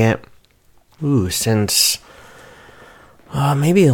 it, ooh, since uh, maybe